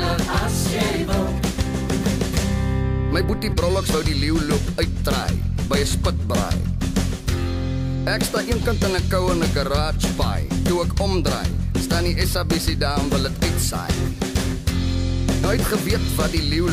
My boetie Brolox wou die leeuw loop uittraai By een spitbraai Ek sta een kant in een kou in een garage paai Toe ek omdraai Staan die SABC daar en wil het uitsaai Nou het geweet wat die leeuw